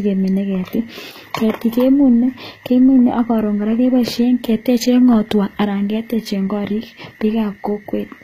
nekararan mising